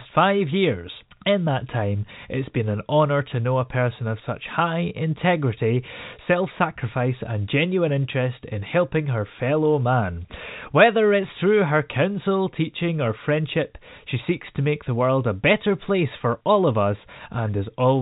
five years. In that time, it's been an honour to know a person of such high integrity, self sacrifice, and genuine interest in helping her fellow man. Whether it's through her counsel, teaching, or friendship, she seeks to make the world a better place for all of us and is always